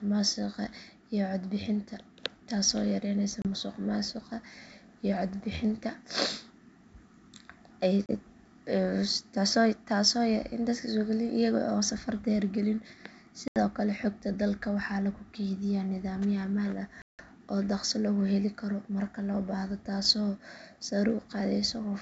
musuqmaasuqa iyo codbixin ku celiska. Marka saddexaad, diiwaangelinta meel fog fog waxaa suurto galiyey taleefannada casriga ah iyo aaladaha internetka kuwaas oo u saamaxaya dadka in ay iska diiwaangeliyaan iyaga oo aan safar dheer galin. Sidoo kale xogta dadka waxaa lagu kaydiyaa nidaamyo ammaan ah oo dhakhso loogu heli karo marka la baahdo taasoo sare u qaadaysa